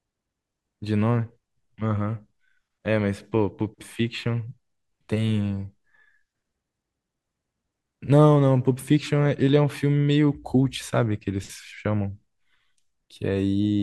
de nome. Aham. É, mas, pô, Pulp Fiction tem. Não, não, Pulp Fiction, é- ele é um filme meio cult, sabe? Que eles chamam. Que aí.